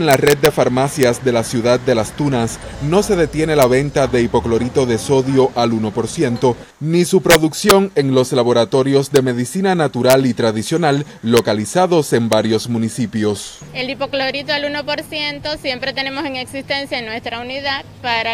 en la red de farmacias de la ciudad de Las Tunas no se detiene la venta de hipoclorito de sodio al 1%, ni su producción en los laboratorios de medicina natural y tradicional localizados en varios municipios. El hipoclorito al 1% siempre tenemos en existencia en nuestra unidad para